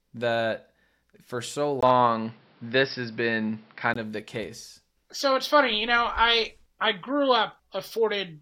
that for so long this has been kind of the case so it's funny, you know, I I grew up afforded